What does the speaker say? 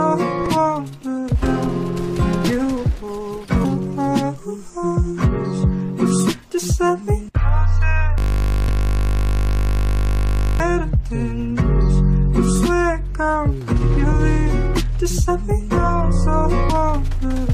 better than this. You swear, girl, you live. Just let me know so bold.